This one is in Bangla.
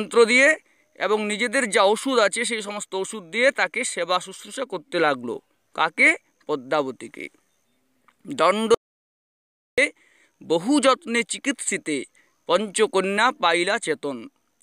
মন্ত্র দিয়ে এবং নিজেদের যা ওষুধ আছে সেই সমস্ত ওষুধ দিয়ে তাকে সেবা শুশ্রূষা করতে লাগলো কাকে পদ্মাবতীকে দণ্ডচারী বহু যত্নে চিকিৎসিতে পঞ্চকন্যা পাইলা চেতন